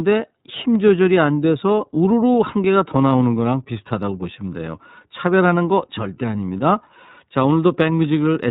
힘 조절이 안 돼서 우르르 한 개가 더 나오는 거랑 비슷하다고 보시면 돼요. 차별하는 거 절대 아닙니다. 자, 오늘도 백뮤직을